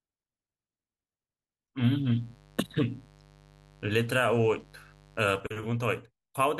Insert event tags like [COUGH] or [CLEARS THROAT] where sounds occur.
Uhum. [COUGHS] [CLEARS THROAT] Letra 8. ah, pergunta 8. Qual